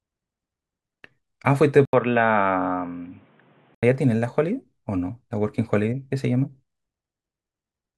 Ah, fuiste por la... mm, ¿Allá tienen la Holiday o no? ¿La Working Holiday? ¿Qué se llama?